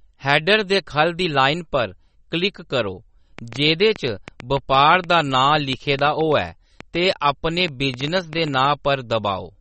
Header दे खʼल्ल दी लाइन पर क्लिक करो जेह्‌‌‌दे च बपार दा नांऽ लिखे दा हो'वै ते अपने बिजनेस दे नांऽ पर दबाओ।